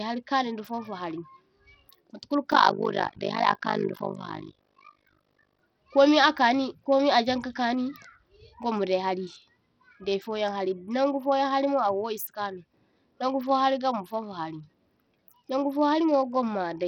day’hari kanunda fanfo hari mata kulukaŋ agoda dayhari a kanunda fanfo hari, komi a kani komi ajanka kani gwamma day’hari day’foyaŋ hari. Nan gufoyan harimo ago e’si kanu nangu foyaŋ hari gamma fonfo hari, nan gufo hari’mo gwamma